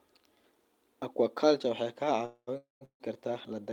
Aquaculture waxay kaa caawin kartaa la